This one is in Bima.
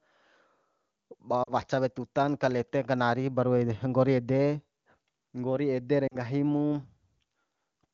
waca wea tutan kalete kanari baru ede nggori ede nggori ede re nggahi mu